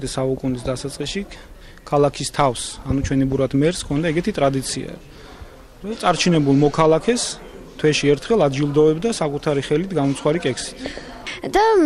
საუკუნის დასაწყისში, ქალაქის თავს, ანუ ჩვენი ბურად მერს ჰქონდა ეგეთი ტრადიცია, რომ წარჩინებულ მოქალაქეს თვეში ერთხელ აჯილდოვებდა საკუთარი ხელით გამოცხარი კექსით. და